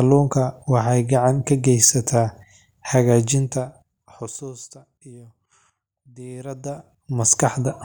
kalluunka waxay gacan ka geysataa hagaajinta xusuusta iyo diiradda maskaxda.